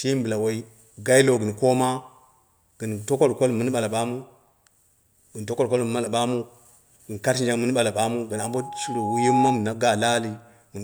shimi wai gai lowo gɨn koom, gɨn tokurkol mi mɨn ɓda ɓamu, gɨn to korkol mɨ mɨn ɓala ɓaamu gɨn ambo wom ana yima shiwiiya mina ga la'ali mi